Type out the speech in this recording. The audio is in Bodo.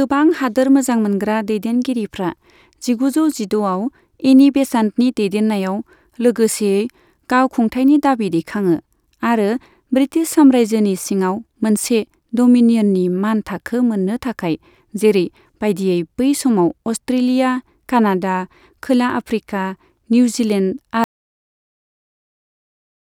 गोबां हादोर मोजां मोनग्रा दैदेनगिरिफ्रा जिगुजौ जिद'आव एनि बेसान्टनि दैदेन्नायाव लोगोसेयै गाव खुंथायनि दाबि दैखाङो, आरो ब्रिटिश साम्रयजोनि सिङाव मोनसे द'मिनियननि मानथाखो मोन्नो थाखाय, जेरै बायदियै बै समाव अस्ट्रेलिया, कानादा, खोला आफ्रीका, निउजिलेन्द